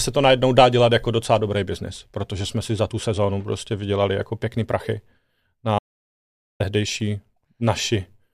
se to najednou dá dělat jako docela dobrý biznis, protože jsme si za tu sezónu prostě vydělali jako pěkný prachy na, tehdejší naši